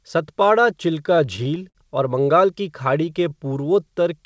सतपाड़ा चिल्का झील और बंगाल की खाड़ी के पूर्वोत्तर